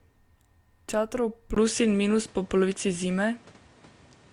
Čatrov plus in minus po polovici zime?